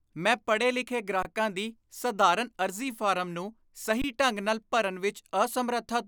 ਮੈਂ ਪੜ੍ਹੇ ਲਿਖੇ ਗ੍ਰਾਹਕਾਂ ਦੀ ਸਧਾਰਨ ਅਰਜ਼ੀ ਫਾਰਮ ਨੂੰ ਸਹੀ ਢੰਗ ਨਾਲ ਭਰਨ ਵਿੱਚ ਅਸਮਰੱਥਾ